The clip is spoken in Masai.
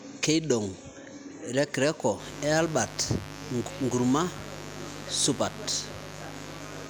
Keidong rekreko ee Albert nkuruma supat